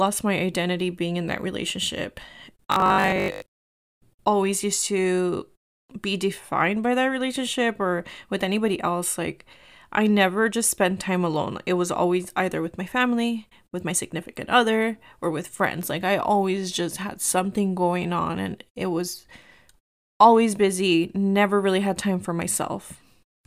lost my identity being in that relationship. I always used to be defined by that relationship or with anybody else. Like, I never just spent time alone. It was always either with my family, with my significant other, or with friends. Like, I always just had something going on and it was always busy, never really had time for myself.